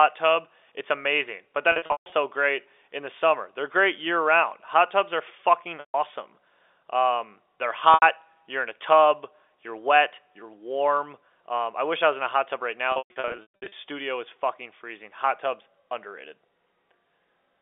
hot tub, it's amazing. But then it's also great in the summer. They're great year round. Hot tubs are fucking awesome. Um, they're hot. You're in a tub. You're wet. You're warm. Um, I wish I was in a hot tub right now because this studio is fucking freezing. Hot tubs underrated.